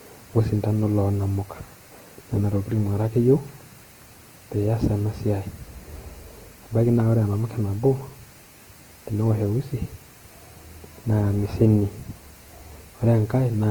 osintanooonamuka. nena tokitin are ake iyieu pee iyas ena siai. ebaiki naa ore enamuke nabo, teneosh eusi naa amisini. ore enkae naa